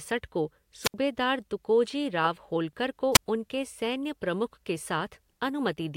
सड़सठ को सूबेदार तुकोजी राव होल्कर को उनके सैन्य प्रमुख के साथ अनुमति